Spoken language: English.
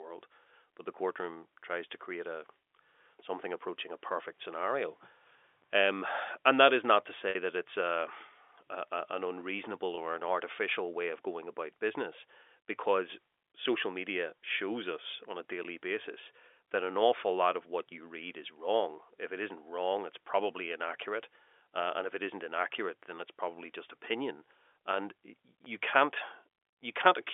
world, but the courtroom tries to create a something approaching a perfect scenario. Um, and that is not to say that it's a a, a, an unreasonable or an artificial way of going about business because social media shows us on a daily basis that an awful lot of what you read is wrong. If it isn't wrong, it's probably inaccurate. Uh, and if it isn't inaccurate, then it's probably just opinion. And you can't you can't